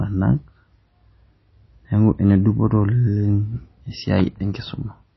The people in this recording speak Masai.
Neeku ene dupoto oleng' esiai e nkisuma.